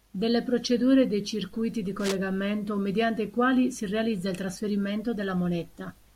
Delle procedure e dei circuiti di collegamento mediante i quali si realizza il trasferimento della moneta.